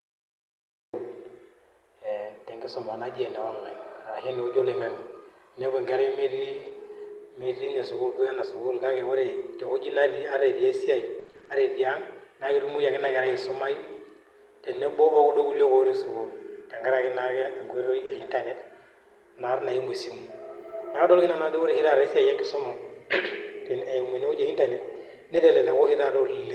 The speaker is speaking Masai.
te nkisuma naji e online ashu ene wueji oloingange inepu nkera inepu nkera metii metii duo ena sukuul kake ore te wueji natii ata etii esiai ata etii ang naa ketumoki ake ena kerai aisumai te nebo o kuldo otii sukuul te nkaraki taake ekoitoi e internet naa r simu. Neaku ore taata esisi ekisuma eimu ene wueji e internet neteleleko oshi taata oooleng.